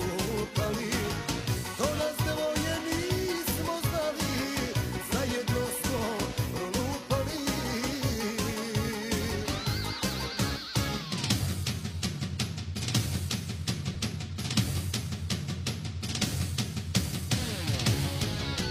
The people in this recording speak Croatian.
propali